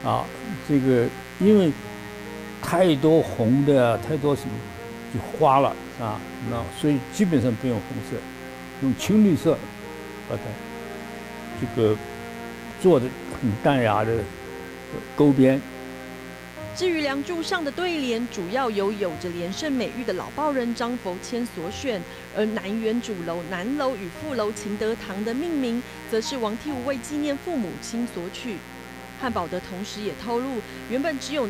啊，这个因为太多红的啊，太多什么就花了是吧？那所以基本上不用红色，用青绿色把它这个做的很淡雅的勾边。至于梁柱上的对联，主要由有着连胜美誉的老报人张佛谦所选；而南园主楼、南楼与副楼“秦德堂”的命名，则是王替吾为纪念父母亲所取。汉堡德同时也透露，原本只有